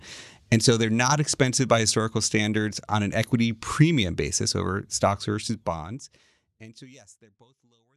And so they're not expensive by historical standards on an equity premium basis over stocks versus bonds. And so, yes, they're both lower